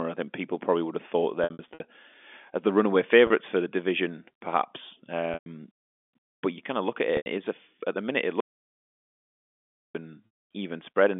I think people probably would have thought them as the as the runaway favourites for the division, perhaps. Um, but you kind of look at it, it is at the minute it looks even even spread. And